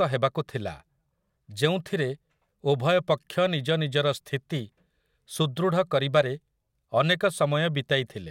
ହେବାକୁ ଥିଲା, ଯେଉଁଥିରେ ଉଭୟ ପକ୍ଷ ନିଜ ନିଜର ସ୍ଥିତି ସୁଦୃଢ଼ କରିବାରେ ଅନେକ ସମୟ ବିତାଇଥିଲେ ।